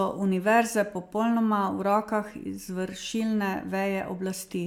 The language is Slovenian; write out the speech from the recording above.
univerze popolnoma v rokah izvršilne veje oblasti.